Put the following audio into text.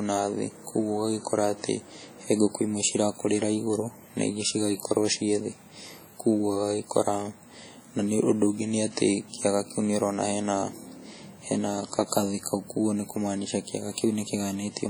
na thĩĩ, koguo ũgagĩkora atĩ he ngũkũ imwe ci rakũrĩra igũrũ, na ingĩ cigagĩkorwo ciĩ thĩĩ. Koguo ũgagĩkora na ũndũ ũngĩ nĩ atĩ kĩaga kĩu nĩ ũrona hena kakathĩ kau, koguo nĩ kũ- maanisha atĩ kĩaga kĩu nĩ kĩgayanĩtio